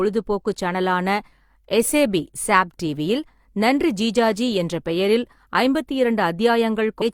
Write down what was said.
பொழுதுபோக்கு சேனலான SAB Sab டிவியில் நன்றி ஜிஜாஜி என்ற பெயரில் ஐம்பத்திரண்டு அத்தியாயங்கள்